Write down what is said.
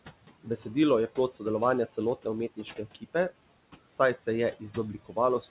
Besedilo je plod sodelovanja celotne umetniške ekipe, saj se je izoblikovalo